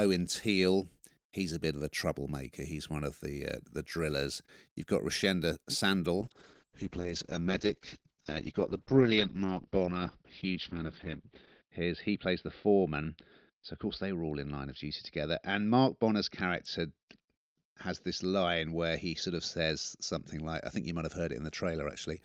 Owen Teale he's a bit of a troublemaker. He's one of the uh, the drillers. You've got Rochenda Sandall, who plays a medic. Uh, you've got the brilliant Mark Bonnar, huge fan of him. His he plays the foreman. So of course they were all in line of duty together. And Mark Bonnar's character has this line where he sort of says something like, "I think you might have heard it in the trailer actually."